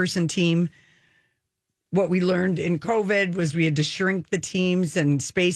person team. What we learned in COVID was we had to shrink the teams and space